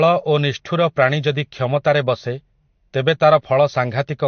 ଓ ନିଷ୍ଠୁର ପ୍ରାଣୀ ଯଦି କ୍ଷମତାରେ ବସେ, ତେବେ ତା'ର ଫଳ ସାଂଘାତିକ